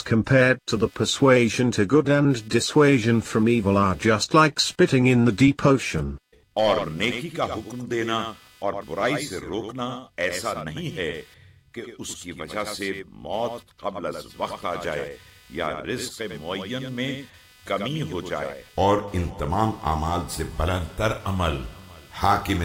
compared to the persuasion to good and dissuasion from evil are just like spitting in the deep ocean. और नेकी का हुक्म देना और बुराई से रोकना ऐसा नहीं the